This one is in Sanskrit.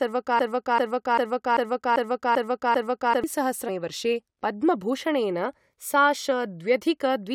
द्विसहस्रं तमे वर्षे पद्मभूषणेन, सा.श.द्व्यधिक